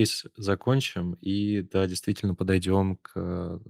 здесь закончим и, да, действительно подойдем к